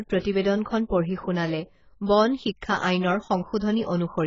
প্ৰতিবেদনখন পঢ়ি শুনালে বন শিক্ষা আইনৰ সংশোধনী অনুসৰি